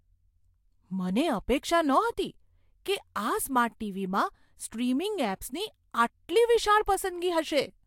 મને અપેક્ષા નહોતી કે આ સ્માર્ટ ટીવીમાં સ્ટ્રીમિંગ એપ્સની આટલી વિશાળ પસંદગી હશે!